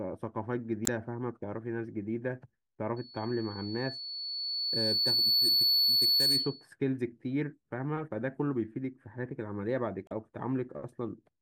ثقافات جديده فاهمه بتعرفي ناس جديده بتعرفي تتعاملي مع الناس آه، بتاخ- بت- بتكس- بتكسبي سوفت سكيلز كتير فاهمه فده كله بيفيدك في حياتك العمليه بعد او في تعاملك اصلا